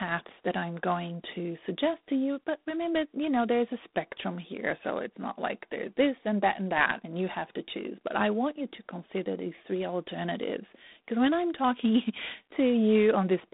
paths that I'm going to suggest to you, but remember, you know, there's a spectrum here, so it's not like there's this and that and that, and you have to choose. But I want you to consider these three alternatives because when I'm talking to you on this